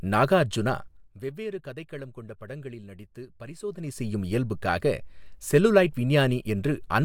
நாகார்ஜுனா வெவ்வேறு கதைக்களம் கொண்ட படங்களில் நடித்து பரிசோதனை செய்யும் இயல்புக்காக செல்லுலாயிட் விஞ்ஞானி என்று